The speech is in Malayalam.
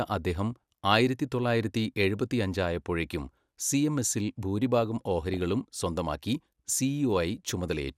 അദ്ദേഹം ആയിരത്തി തൊള്ളായിരത്തി എഴുപത്തിയഞ്ചായപ്പോഴേക്കും സിഎംഎസിൽ ഭൂരിഭാഗം ഓഹരികളും സ്വന്തമാക്കി സിഇഒയായി ചുമതലയേറ്റു.